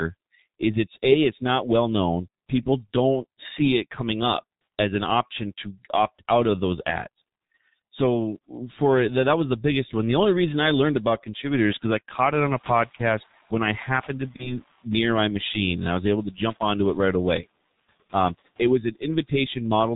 is it's a it's not well known. People don't see it coming up as an option to opt out of those ads. So for that was the biggest one. The only reason I learned about contributors because I caught it on a podcast when I happened to be near my machine and I was able to jump onto it right away. Um, it was an invitation model